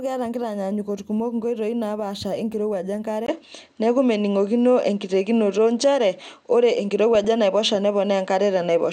keeta nkitanyaanyuk kumok nkoitoi naapasha enkirowuaj enkare neeku meningokino enkitekinoto nchere ore enkirowuaj enaiposha neponaa enkare toonaiposha.